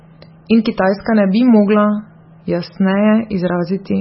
In Kitajska ne bi mogla jasneje izraziti